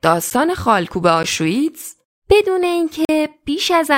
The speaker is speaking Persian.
داستان خالکوب آشویتز بدون اینکه بیش از